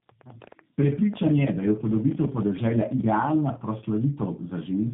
Prepričan je, da je upodobitev podeželja idealna proslavitev za